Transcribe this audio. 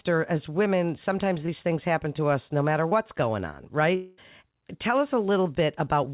as women, sometimes these things happen to us no matter what's going on, right? Tell us a little bit about